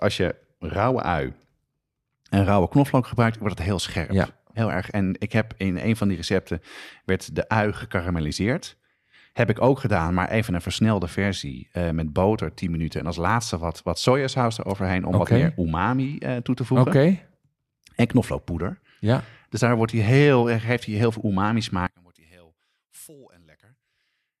als je rauwe ui en rauwe knoflook gebruikt, wordt het heel scherp. Ja. Heel erg. En ik heb in een van die recepten werd de ui gekarameliseerd. Heb ik ook gedaan, maar even een versnelde versie eh, met boter 10 minuten. En als laatste wat, wat sojasaus eroverheen om wat meer umami eh, toe te voegen. Oké. En knoflookpoeder. Ja. Dus daar wordt hij heel, heeft hij heel veel umami smaak en wordt hij heel vol en lekker.